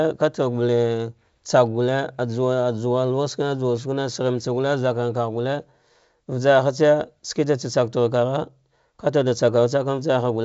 eater rgulle tsaka gulle, ajuwa ajuwa lauwa shikin sagh nbatsa galle zakagharva gha gulle vajar ha tsa shikitse tsa tsa thruvagh kada kate da tsakaru kagha, kate da tsa tara tsa vanvajarha gulle